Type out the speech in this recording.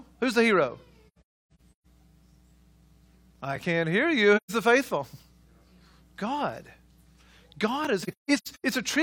Who's the hero? I can't hear you. the faithful? God. God is a, it's it's a